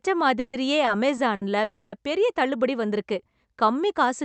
மாதிரியே அமேசான்ல பெரிய தள்ளுபடி வந்திருக்கு. கம்மி காசுக்கே